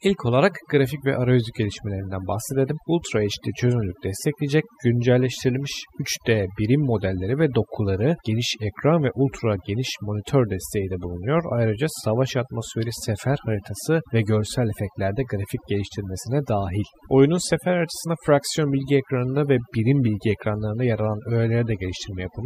İlk olarak grafik ve arayüzlük gelişmelerinden bahsedelim. Ultra HD çözünürlük destekleyecek, güncelleştirilmiş 3D birim modelleri ve dokuları, geniş ekran ve ultra geniş monitör desteği de bulunuyor. Ayrıca savaş atmosferi, sefer haritası ve görsel efektlerde grafik geliştirmesine dahil. Oyunun sefer haritasına fraksiyon aksiyon bilgi ekranında ve birim bilgi ekranlarında yer alan öğelere de geliştirme yapılmış.